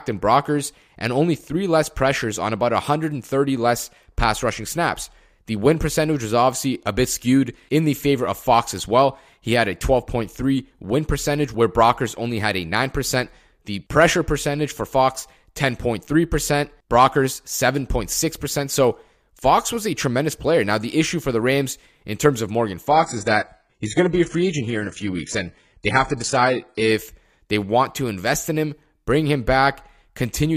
than Brockers and only three less pressures on about 130 less pass rushing snaps. The win percentage was obviously a bit skewed in the favor of Fox as well. He had a 12.3 win percentage where Brockers only had a 9%. The pressure percentage for Fox 10.3%, Brockers 7.6%. So Fox was a tremendous player. Now the issue for the Rams in terms of Morgan Fox is that he's going to be a free agent here in a few weeks and they have to decide if they want to invest in him, bring him back, continue